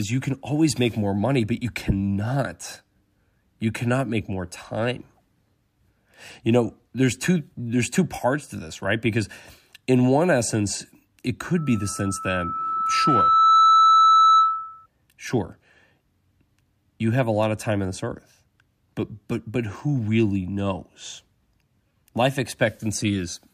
is you can always make more money, but you cannot, you cannot make more time. You know, there's two there's two parts to this, right? Because in one essence, it could be the sense that sure, sure, you have a lot of time on this earth, but but but who really knows? Life expectancy is